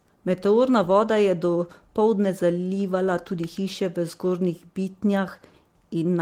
Meteorna voda je dopoldne zalivala tudi hiše v Zgornjih Bitnjah in